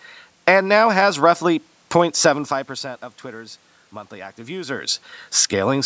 and now has roughly 0.75% of Twitter's monthly active users. Scaling